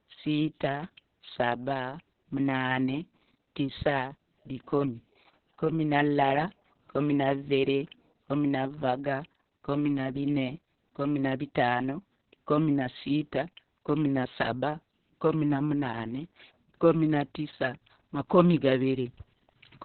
sita, saba, munane, tisa, rikomi, rikomi na lilara, rikomi na gaviri, rikomi na gavaga, rikomi na gane, rikomi na gatano, rikomi na sita, rikomi na saba, rikomi na munane, rikomi na tisa, makomi gaviri,